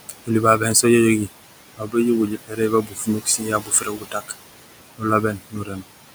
Oli babé néni sooj éjogi, aw béjoow ubajul érééb yara bufunuk, sin ya bufira butak, nulabéén nuréém.